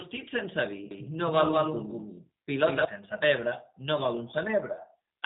Rostit sense vi no val un comí, pilota sense pebre no val un senabre,